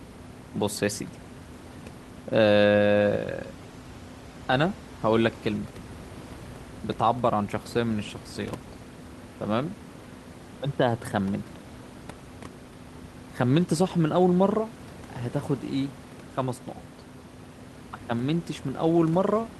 بص يا سيدي أه... انا هقول لك كلمة بتعبر عن شخصية من الشخصيات تمام وانت هتخمن خمنت صح من اول مرة هتاخد ايه خمس نقط ما خمنتش من اول مرة